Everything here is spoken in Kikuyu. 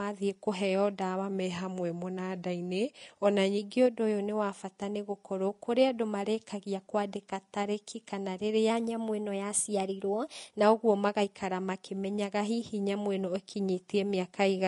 mathiĩ kũheo ndawa me hamwe mũnandainĩ, ona ningĩ ũndũ ũyũ nĩwabata nĩgũkorwo kũrĩ andũ marĩkagia kwandĩka tarĩki, kana rĩrĩa nyamũ ĩno yaciarirwo, na ũguo magaikara makĩmenyaga hihi nyamũ ĩno ĩkinyĩtie mĩaka ĩigana